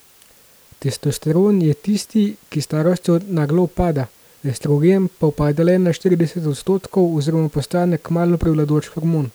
Testosteron je tisti, ki s starostjo naglo upada, estrogen pa upade le na štirideset odstotkov oziroma postane kmalu prevladujoč hormon.